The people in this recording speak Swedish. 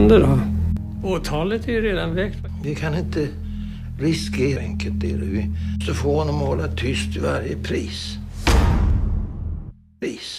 då? Åtalet är ju redan väckt. Vi kan inte riskera enkelt det. Vi måste få honom att hålla tyst till varje pris. Pris.